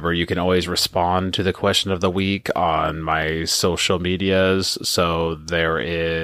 you can always respond to the question of the week on my social medias. So there